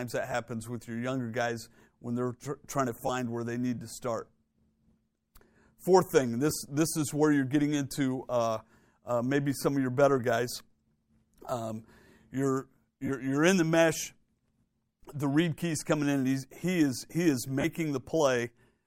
that happens with your younger guys when they're tr- trying to find where they need to start. Fourth thing, this, this is where you're getting into uh, uh, maybe some of your better guys. Um, you're, you're, you're in the mesh. The read key's coming in, and he's, he, is, he is making the play